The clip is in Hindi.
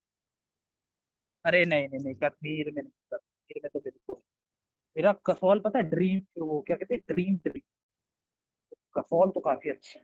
अरे नहीं नहीं नहीं कश्मीर में नहीं कश्मीर में तो बिल्कुल नहीं। मेरा कसौल पता है ड्रीम वो क्या कहते हैं ड्रीम ट्री कसौल तो काफी अच्छा